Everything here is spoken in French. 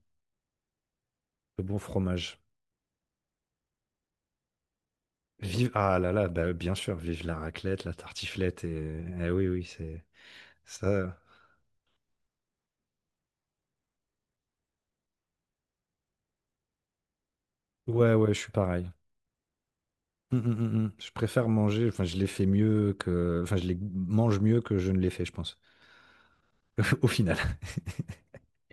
le bon fromage. Vive, ah là là, bah, bien sûr, vive la raclette, la tartiflette, et, eh oui, oui, c'est ça. Ouais, ouais, je suis pareil. Mm, mm, mm, mm. Je préfère manger, enfin je les fais mieux que, enfin je les mange mieux que je ne les fais, je pense. Au final,